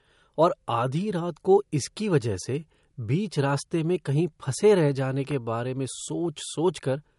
और आधी रात को इसकी वजह से बीच रास्ते में कहीं फंसे रह जाने के बारे में सोच सोच कर मैं